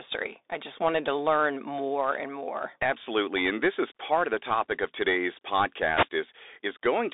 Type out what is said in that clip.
industry. I just wanted to learn more and more. Absolutely. And this is part of the topic of today's podcast is is going